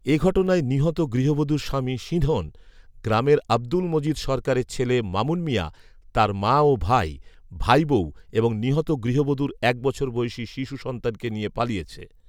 এঘটনায় নিহত গৃহবধূর স্বামী সিধঁন গ্রামের আব্দুল মজিদ সরকারের ছেলে মামুন মিয়া, তার মা ও ভাই, ভাই বউ এবং নিহত গৃহবধূর এক বছর বয়সি শিশু সন্তানকে নিয়ে পালিয়েছে